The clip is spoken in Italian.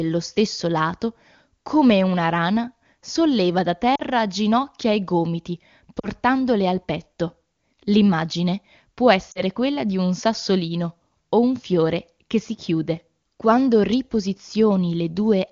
dello stesso lato, come una rana, solleva da terra ginocchia e gomiti, portandole al petto. L'immagine può essere quella di un sassolino o un fiore che si chiude. Quando riposizioni le due